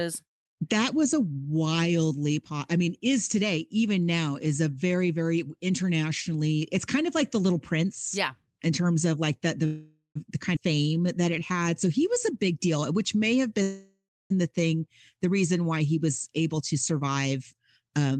That was a wildly pop. I mean, is today, even now, is a very, very internationally, it's kind of like The Little Prince. Yeah in terms of like the, the, the kind fame that it had. So he was a big deal, which may have been the thing, the reason why he was able to survive. Um,